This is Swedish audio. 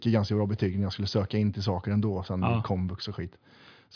ju ganska bra betyg när jag skulle söka in till saker ändå, sen ja. komvux och skit.